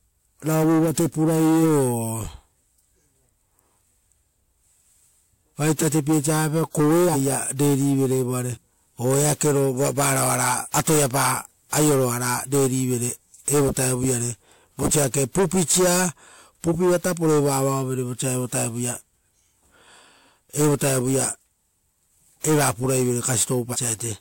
raovu vate purasia, kouea. iria vatotopoivere evoare, ora eake, aioro varao atoiapa aioro oara vatotopoivere, ora vosa pupisia. Pupiva taporo evoa avaovere vosa eva tuariri papitupituro purapaivere.